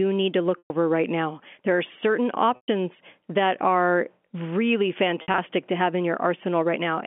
need to look over right now. There are certain options that are really fantastic to have in your arsenal right now,